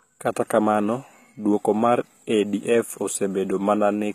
Kata kamano duoko mar ADF osebedo mana nek